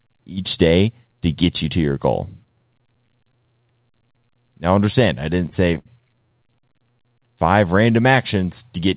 each day to get you to your goal. Now, understand, I didn't say five random actions to get